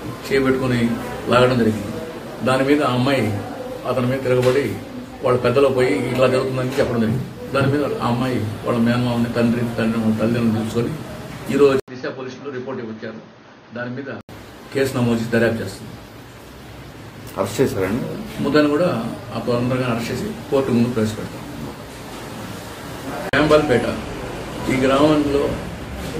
చేపెట్టుకుని లాగడం జరిగింది దాని మీద ఆ అమ్మాయి అతని మీద తిరగబడి వాళ్ళ పెద్దలో పోయి ఇట్లా జరుగుతుందని చెప్పడం జరిగింది దాని మీద ఆ అమ్మాయి వాళ్ళ మేనమామని తండ్రి తండ్రి తల్లిదండ్రులు చూసుకొని ఈరోజు వచ్చి దిశ పోలీసులు రిపోర్ట్ ఇవ్వచ్చారు దాని మీద కేసు నమోదు దర్యాప్తు చేస్తుంది అరెస్ట్ చేశారండి ముద్దాన్ని కూడా ఆ తొందరగా అరెస్ట్ చేసి కోర్టు ముందు ప్రవేశపెడతాం శాంబల్పేట ఈ గ్రామంలో